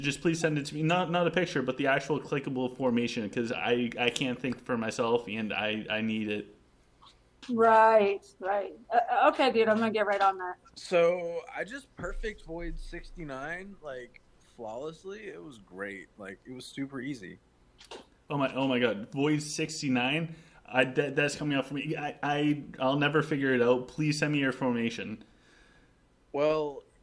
just please send it to me. Not not a picture, but the actual clickable formation because I I can't think for myself and I I need it. Right, right. Uh, uh, okay, dude, I'm gonna get right on that. So I just perfect void 69 like flawlessly. It was great. Like it was super easy. Oh my oh my god, void 69. I that, that's coming out for me. I, I I'll never figure it out. Please send me your formation. Well,